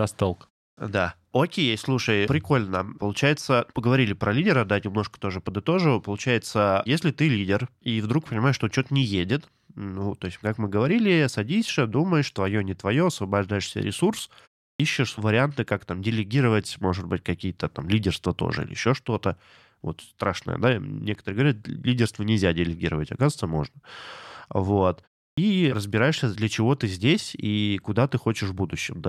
Just talk. Да. Окей, слушай, прикольно. Получается, поговорили про лидера, да, немножко тоже подытожу. Получается, если ты лидер, и вдруг понимаешь, что что-то не едет, ну, то есть, как мы говорили, садишься, думаешь, твое, не твое, освобождаешься ресурс, ищешь варианты, как там делегировать, может быть, какие-то там лидерство тоже или еще что-то. Вот страшное, да, некоторые говорят, лидерство нельзя делегировать, оказывается, можно вот, и разбираешься, для чего ты здесь и куда ты хочешь в будущем,